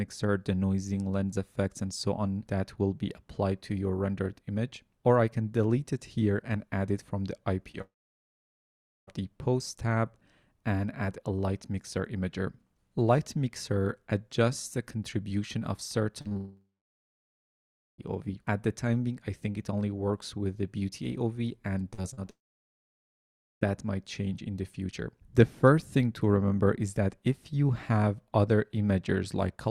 mixer, denoising, lens effects, and so on that will be applied to your rendered image. Or I can delete it here and add it from the IPR up the post tab and add a light mixer imager. Light Mixer adjusts the contribution of certain AOV. At the time being, I think it only works with the beauty AOV and does not That might change in the future. The first thing to remember is that if you have other imagers like color